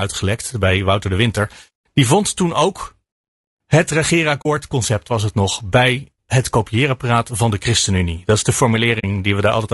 uitgelekt, bij Wouter de Winter. Die vond toen ook het concept was het nog bij het kopieerapparaat van de ChristenUnie. Dat is de formulering die we daar altijd